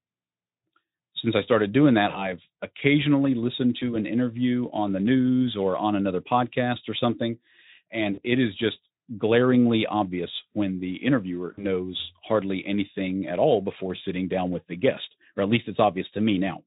since I started doing that, I've occasionally listened to an interview on the news or on another podcast or something. And it is just glaringly obvious when the interviewer knows hardly anything at all before sitting down with the guest, or at least it's obvious to me now.